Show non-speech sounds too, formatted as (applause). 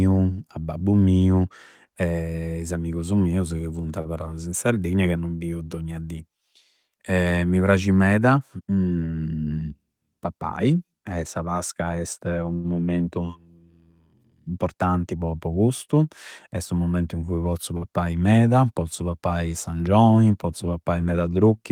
miu, a babbu miu (hesitation) e is amugusu miusu ca funti aparrausu in Sardigna e che non biu dogna di. (hesitation) Mi prasci meda pappai e sa Pasca este u momentu (hesitation) importanti po custu, esti u momentu in cui pozzu pappai meda. Pozzu pappai s'angioi, pozzu meda drucchisi